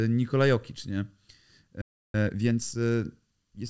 e, Nikolaj Jokic, nie? E, więc e, jest